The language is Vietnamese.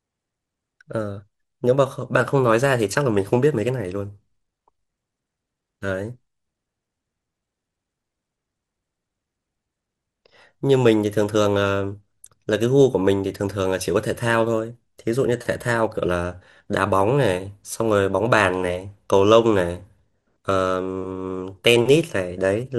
à. Nếu mà kh- bạn không nói ra thì chắc là mình không biết mấy cái này luôn. Đấy. Như mình thì thường thường ờ, là cái gu của mình thì thường thường là chỉ có thể thao thôi. Thí dụ như thể thao kiểu là đá bóng này, xong rồi bóng bàn này, cầu lông này. Ờ, tennis này đấy là